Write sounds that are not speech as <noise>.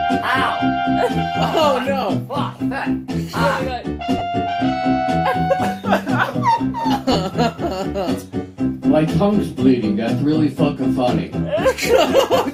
my tongue's bleeding. That's really fucking funny. <laughs> oh,